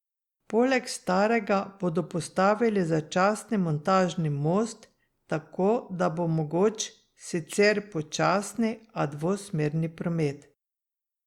Poleg starega bodo postavili začasni montažni most, tako da bo mogoč sicer počasni, a dvosmerni promet.